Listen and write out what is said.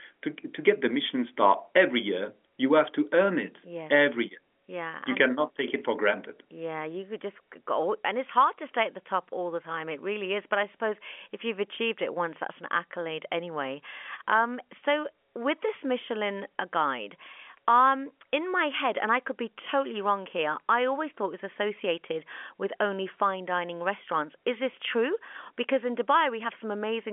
to to get the Michelin star every year you have to earn it yes. every year. Yeah. You cannot take it for granted. Yeah, you could just go. And it's hard to stay at the top all the time. It really is. But I suppose if you've achieved it once, that's an accolade anyway. Um, so, with this Michelin uh, guide, um, in my head, and I could be totally wrong here, I always thought it was associated with only fine dining restaurants. Is this true? Because in Dubai, we have some amazing